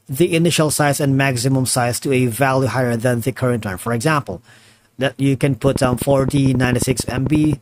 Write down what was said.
the initial size and maximum size to a value higher than the current one. For example, that you can put down um, 40, 96 MB,